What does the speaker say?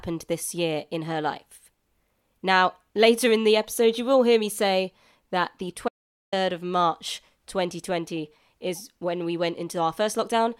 happened this year in her life. Now, later in the episode, you will hear me say that the 23rd of March 2020 is when we went into our first lockdown.